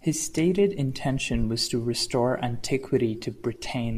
His stated intention was to "restore antiquity to Britaine,